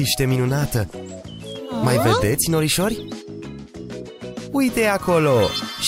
minunată! Mai da? vedeți, norișori? Uite acolo!